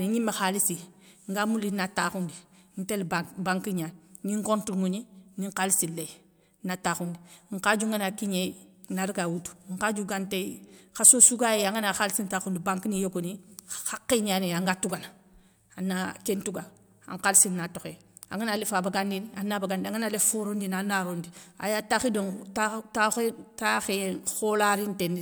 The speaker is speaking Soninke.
gnimé khalissi, nga mouli na takhoundi, ntél bank bank gna, ni nconte ŋwougni, ni nkhalissi léy na takhoundi, nkhadiou ngana kignéy, na daga woutou, nkhadiou gantey, khassossou ga yéy angana khalissi ntakhoundi bank ni yogoni khakkhé gnanéy anga tougana, ana kén touga an nkhalissi na tokhéy. Angana léfa bagandini, ana bagandi angana léfi fo rondini ana rondi, aya takhido ŋa takhé kholarinté ni